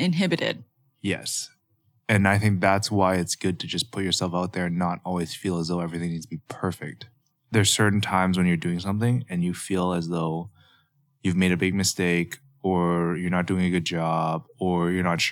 uninhibited. Yes. And I think that's why it's good to just put yourself out there and not always feel as though everything needs to be perfect. There's certain times when you're doing something and you feel as though you've made a big mistake or you're not doing a good job or you're not sure